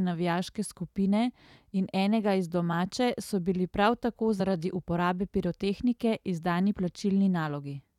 navijaške skupine in enega iz domače, so bili prav tako zaradi uporabe pirotehnike izdani plačilni nalogi.